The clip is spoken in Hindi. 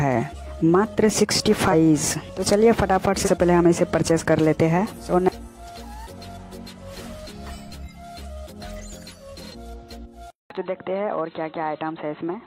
है मात्र 65 गाइस तो चलिए फटाफट से सबसे पहले हम इसे परचेस कर लेते हैं सो so, नेक्स्ट देखते हैं और क्या क्या आइटम्स है इसमें